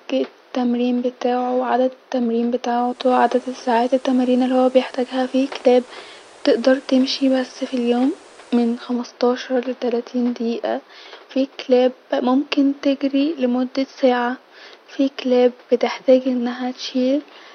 التمرين بتاعو-عدد التمارين بتاعتو عدد الساعات التمارين بتاعتو الي بيحتاجها- في كلاب تقدر تمشي بس في اليوم من خمستارشر لتلاتين دقيقه -وفي كلاب ممكن تجري لمده ساعه-في كلاب بتحتاج انها تشيل